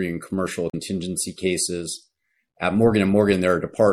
and commercial contingency cases, at Morgan & Morgan, there are